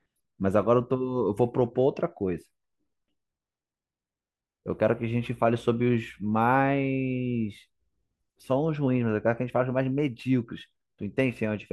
Mas agora eu tô... eu vou propor outra coisa. Eu quero que a gente fale sobre os mais... São os ruins, mas eu quero que a gente fale os mais medíocres. Tu entende, sim, a diferença